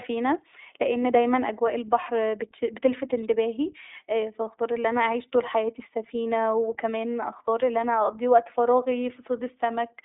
سفينه لأن دايما أجواء البحر بتشد بتلفت انتباهي ف هختار أن انا اعيش طول حياتي في سفينه وكمان هختار أن انا اقضي وقت فراغي في صيد السمك